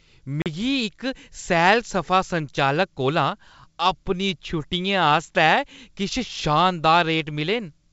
मिगी इक सैल-सफा संचालक कोला अपनी छुट्टियें आस्तै किश शानदार रेट मिले न ।